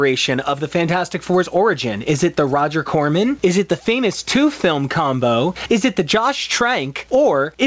iteration of the Fantastic Four's origin? Is it the Roger Corman? Is it the famous two film combo? Is it the Josh Trank? Or is